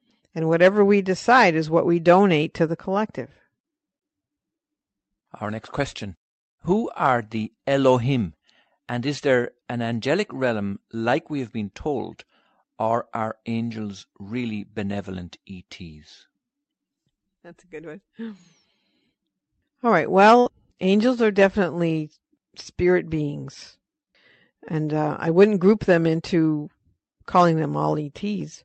And whatever we decide is what we donate to the collective. Our next question Who are the Elohim? And is there an angelic realm like we have been told, or are angels really benevolent ETs? That's a good one. All right. Well, angels are definitely spirit beings. And uh, I wouldn't group them into calling them all ETs.